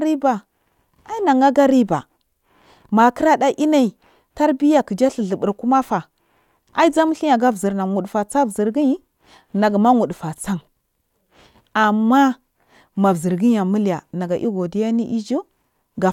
riba a inafunyarib a makra ɗhuuda inantarbiyaki ta tsuzubu kumafa aiy zamutsu yi agazirna wuɗufu a sann ammah ma zirgi a mule naguma yau godiya anu iju